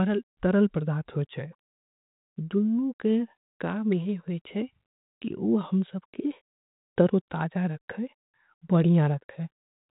तरल पदार्थ होय चीये दूंनो। के काम होय की हमरा के तरोताजा रखे बढ़िया। रखे